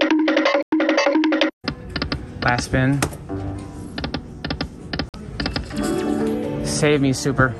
Last spin. Save me, super.